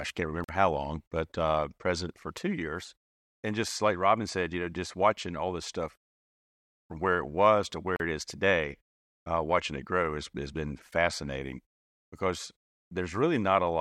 can't remember how long, but uh, president for two years. And just like Robin said, you know, just watching all this stuff from where it was to where it is today, uh, watching it grow has, has been fascinating because there's really not a lot